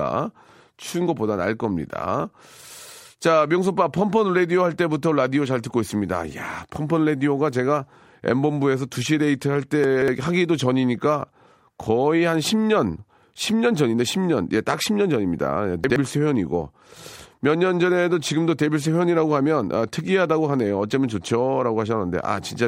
추운 것보다 날 겁니다. 자, 명수빠 펌펀 라디오 할 때부터 라디오 잘 듣고 있습니다. 야, 펌펀 라디오가 제가 엠본부에서 2시 데이트할 때 하기도 전이니까 거의 한 10년, 10년 전인데 10년. 예, 딱 10년 전입니다. 예, 데빌스 회원이고. 몇 년 전에도 지금도 데빌스 회원이라고 하면 아, 특이하다고 하네요. 어쩌면 좋죠라고 하셨는데 아, 진짜